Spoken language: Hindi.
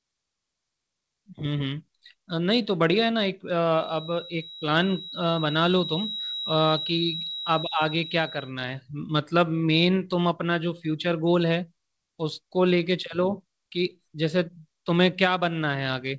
हम्म हम्म अ, नहीं तो बढ़िया है ना एक अ, अब एक प्लान अ, बना लो तुम अ, कि अब आगे क्या करना है मतलब मेन तुम अपना जो फ्यूचर गोल है उसको लेके चलो कि जैसे तुम्हें क्या बनना है आगे